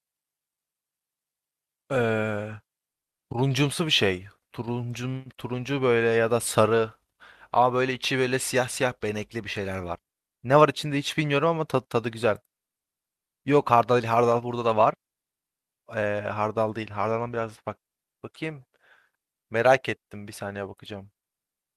eee, turuncumsu bir şey. Turuncum, turuncu böyle ya da sarı. Ama böyle içi böyle siyah siyah benekli bir şeyler var. Ne var içinde hiç bilmiyorum ama tadı, tadı güzel. Yok hardal, hardal burada da var. Eee, hardal değil. Hardaldan biraz bak bakayım. Merak ettim. Bir saniye bakacağım.